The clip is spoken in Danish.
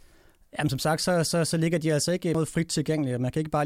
Jamen som sagt, så, så, så ligger de altså ikke måde frit tilgængelige. Man kan ikke bare